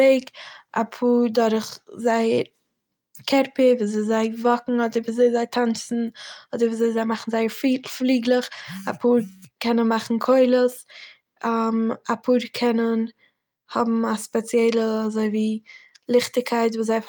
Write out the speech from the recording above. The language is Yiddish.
וועג, אפאהר דורך זייער קערפער ווי אזוי זיי וואקן, אדער ווי אזוי זיי טאנצען, אדער ווי אזוי זיי מאכן זייער פליגלעך אפהר קענען מאכן קולות אפאהר קענען האבן א ספעציעלע אזוי ווי ליכטיגקייט וואס זיי